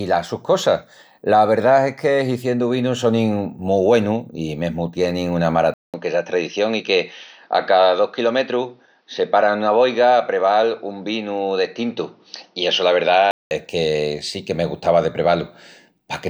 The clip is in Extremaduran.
las sus cosas. La verdá es que hiziendu vinu sonin mu güenus i mesmu tienin una maratón que ya es tradición i que, a ca dos kilometrus, se para en una boiga a preval un vinu destintu. I essu la verdá es que sí que me gustava de prevá-lu, pa qué